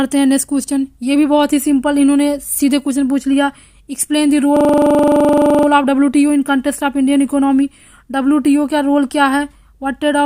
बढ़ते हैं next question ये भी बहुत ही सिंपल इन्होंने सीधे क्वेश्चन पूछ लिया explain the role of W in context of Indian economy W का रोल क्या है ट्रेड